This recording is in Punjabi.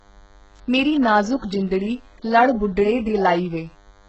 ਮੇਰੀ ਨਾਜ਼ੁਕ ਜਿੰਦੜੀ ਲੜ ਬੁਢੜੇ ਦੇ ਲਾਈ ਵੇ।